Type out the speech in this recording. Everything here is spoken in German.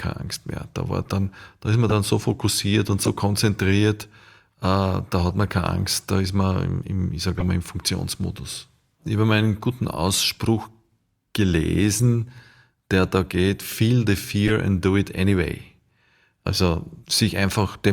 keine Angst mehr. Da war dann, da ist man dann so fokussiert und so konzentriert, äh, da hat man keine Angst, da ist man im, im ich sage mal, im Funktionsmodus. Ich habe meinen guten Ausspruch gelesen, der da geht, feel the fear and do it anyway. Also sich einfach dem